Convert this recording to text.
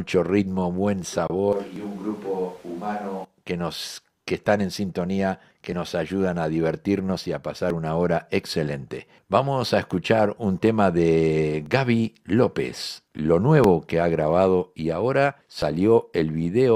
mucho ritmo, buen sabor y un grupo humano que nos que están en sintonía, que nos ayudan a divertirnos y a pasar una hora excelente. Vamos a escuchar un tema de Gaby López, lo nuevo que ha grabado y ahora salió el video